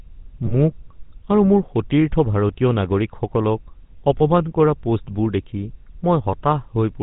মোক আৰু মোৰ সতীৰ্থ ভাৰতীয় নাগৰিকসকলক অপমান কৰা প'ষ্টবোৰ দেখি মই হতাশ হৈ